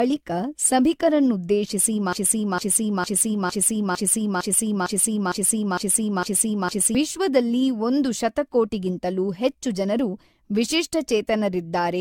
ಬಳಿಕ ಸಭಿಕರನ್ನುದ್ದೇಶಿಸಿ ವಿಶ್ವದಲ್ಲಿ ಒಂದು ಶತಕೋಟಿಗಿಂತಲೂ ಹೆಚ್ಚು ಜನರು ವಿಶಿಷ್ಟಚೇತನರಿದ್ದಾರೆ